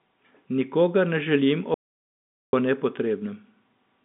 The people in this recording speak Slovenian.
Nikogar ne želim po nepotrebnem.